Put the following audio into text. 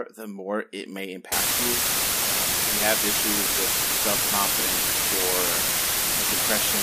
the more it may impact you. Um, if you have issues with self confidence or uh, depression